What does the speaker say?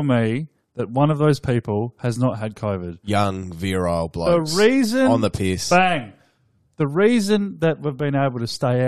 me that one of those people has not had COVID. Young, virile blokes. The reason. On the piss. Bang. The reason that we've been able to stay